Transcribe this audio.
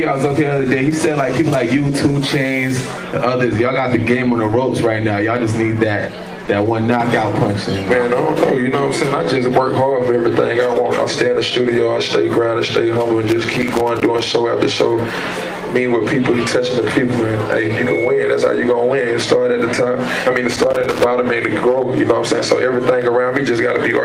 T.I. was up here the other day. He said, like, people like you, 2 Chainz, and others, y'all got the game on the ropes right now. Y'all just need that that one knockout punch Man, I don't know. You know what I'm saying? I just work hard for everything I walk. I stay in the studio. I stay grounded, stay humble, and just keep going, doing show after show mean with people, you touching the people, and hey, you can win. That's how you are gonna win. You start at the top. I mean, to start at the bottom and it grow. You know what I'm saying? So everything around me just gotta be